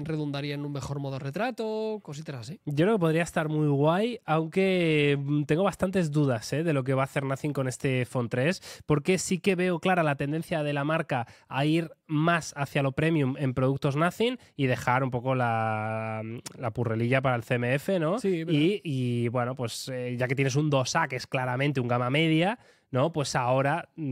redundaría en un mejor modo retrato, cositas así. Yo creo que podría estar muy guay, aunque mm, tengo bastantes dudas ¿eh? de lo que va a hacer Nothing con este Font 3, porque sí que veo clara la tendencia de la marca a ir más hacia lo premium en productos Nothing y dejar un poco la, mm, la purrelilla para el CMF, ¿no? Sí, y, y, bueno, pues eh, ya que tienes un 2A, que es claramente un gama media, ¿no? Pues ahora, mm,